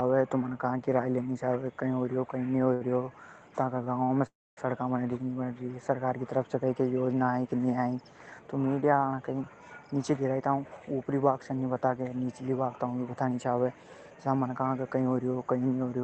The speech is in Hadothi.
आवे तो मनका की राय लेनी छावे। कई होर्यो कई नी होर्यो थाका गांव में सड़क बण री के नी बण री। सरकार की तरफ से कई कई योजना आई के नी आयी। तो मीडिया हाला ने गहराई तक बताणी छावे। जसा